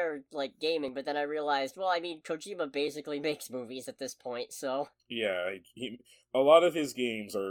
like gaming, but then I realized, well, I mean, Kojima basically makes movies at this point, so yeah, he, a lot of his games are